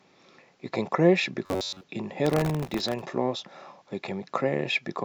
IT can crash because of inherent design flaws or can IT crash because